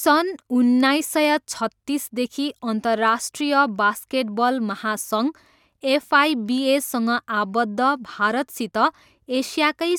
सन् उन्नाइस सय छत्तिसदेखि अन्तर्राष्ट्रिय बास्केटबल महासङ्घ, एफआइबिएसँग आबद्ध, भारतसित एसियाकै